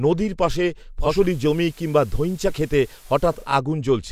নদীর পাশে ফসলী জমি কিংবা ধইঞ্চা ক্ষেতে হঠাৎ আগুন জ্বলছে